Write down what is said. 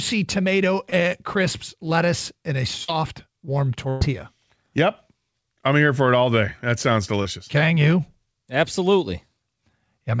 tomato eh, crisps, lettuce, and a soft, warm tortilla. Yep. I'm here for it all day. That sounds delicious. Can you? Absolutely. Yeah,